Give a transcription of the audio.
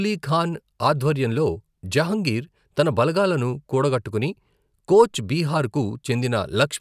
కులీ ఖాన్ ఆధ్వర్యంలో జహంగీర్ తన బలగాలను కూడగట్టుకుని, కోచ్ బీహార్కు చెందిన లక్ష్మీ